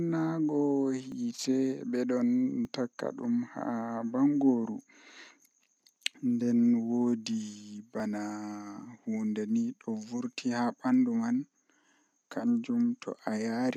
mi mwdi yahugo bedon wiya wuro man rivers bedon wiya dum patakot ndemi yahi babal man weli am masin ngam mi tawi hundeeji duddun jei mi laaran mi laari